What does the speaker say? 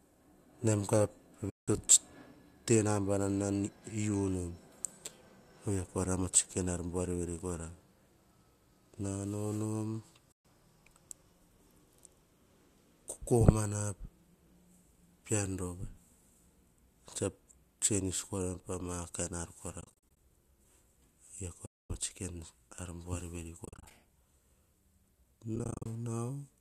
Naim kora a nambana nan viu nom oria kora matsi ar buana vi kora. Na nau nom, kokomana pean, panis kora pa ma kain ar kora. Oyia kora matsi ar veri kora. Nau-nau